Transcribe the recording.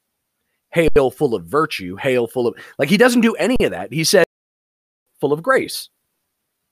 hail, full of virtue, hail, full of. Like, he doesn't do any of that. He says, full of grace.